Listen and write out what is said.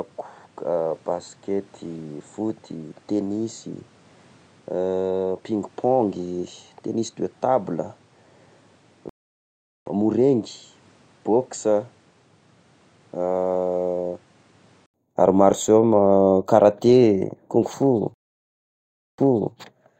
basikety, footy, tenisy, ping pong, tenis de table, morengy, bôksa, art martiaux ma karate, kung fu,